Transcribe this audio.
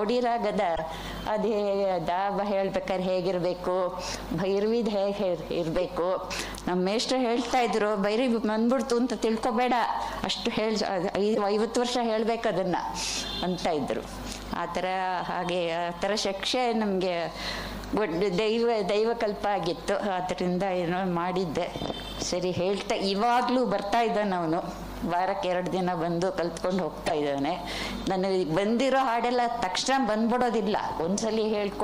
ತೋಡಿರಾಗದ ತೋಡಿ ರಾಗದ ದಾಬ ಹೇಳ್ಬೇಕಾದ್ರೆ ಹೇಗಿರಬೇಕು ಭೈರ್ವಿದ್ ಹೇಗೆ ಇರಬೇಕು ನಮ್ಮ ಮೇಷ್ಟ್ರು ಹೇಳ್ತಾ ಇದ್ರು ಭೈರವಿ ಬಂದ್ಬಿಡ್ತು ಅಂತ ತಿಳ್ಕೊಬೇಡ ಅಷ್ಟು ಹೇಳ ಐವತ್ತು ವರ್ಷ ಹೇಳ್ಬೇಕು ಅದನ್ನು ಅಂತ ಇದ್ರು ಆ ಥರ ಹಾಗೆ ಆ ಥರ ಶಿಕ್ಷೆ ನಮಗೆ ದೈವ ದೈವಕಲ್ಪ ಆಗಿತ್ತು ಅದರಿಂದ ಏನೋ ಮಾಡಿದ್ದೆ ಸರಿ ಹೇಳ್ತಾ ಇವಾಗಲೂ ಬರ್ತಾ ಇದ್ದಾನವನು ವಾರಕ್ಕೆ ಎರಡು ದಿನ ಬಂದು ಕಲ್ತ್ಕೊಂಡು ಹೋಗ್ತಾ ಇದ್ದಾನೆ ನನಗೆ ಬಂದಿರೋ ಹಾಡೆಲ್ಲ ತಕ್ಷಣ ಬಂದ್ಬಿಡೋದಿಲ್ಲ ಒಂದ್ಸಲಿ ಹೇಳ್ಕೊಟ್ರೆ